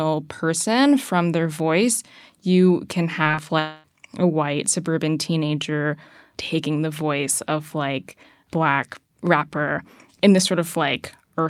person from their voice, you can have a white suburban teenager taking the voice of like black rapper in this sort of like